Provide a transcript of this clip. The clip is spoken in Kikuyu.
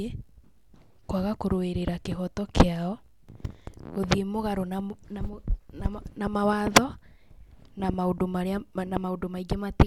kwaga kũrũĩrĩra kĩhoto kĩao, gũthiĩ mũgarũ na mũ na mũ na mawatho, na maũndũ marĩa, na maũndũ maingĩ